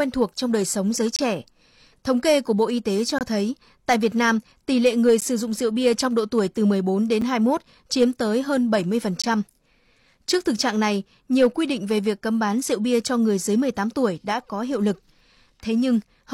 thuộc trong đời sống giới trẻ. Thống kê của Bộ Y tế cho thấy, tại Việt Nam, tỷ lệ người sử dụng rượu bia trong độ tuổi từ 14 đến 21 chiếm tới hơn 70%. Trước thực trạng này, nhiều quy định về việc cấm bán rượu bia cho người dưới 18 tuổi đã có hiệu lực. Thế nhưng,